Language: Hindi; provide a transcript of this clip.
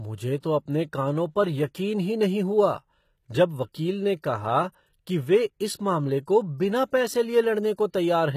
मुझे तो अपने कानों पर यकीन ही नहीं हुआ, जब वकील ने कहा कि वे इस मामले को बिना पैसे लिए लड़ने को तैयार